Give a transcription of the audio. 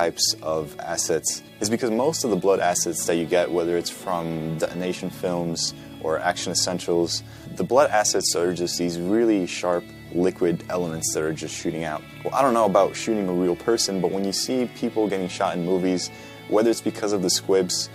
types of assets is because most of the blood assets that you get, whether it's from detonation films or action essentials, the blood assets are just these really sharp liquid elements that are just shooting out. Well, I don't know about shooting a real person, but when you see people getting shot in movies, whether it's because of the squibs